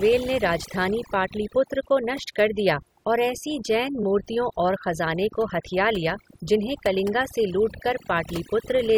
ने राजधानी पाटलिपुत्र को नष्ट कर दिया और ऐसी जैन मूर्तियों और खज़ाने को हथिया लिया जिन्हें कलिंगा से लूटकर पाटलिपुत्र ले